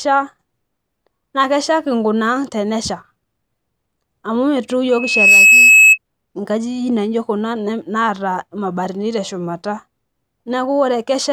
naa keshaiki nkunaang' tenesha eitu iyiook kishetaki nkajijik naijo kuna, naata mabatini teshumata. neeku ore keshaiki